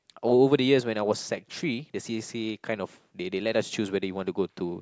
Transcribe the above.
oh over the years when I was Sec Three the c_c_a kind of they they let us choose whether you want to go to